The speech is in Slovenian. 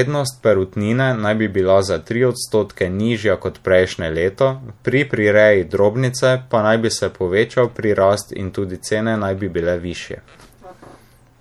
Vrednost perutnine naj bi bila za tri odstotke nižja kot prejšnje leto, pri prireji drobnice pa naj bi se povečal prirast in tudi cene naj bi bile višje.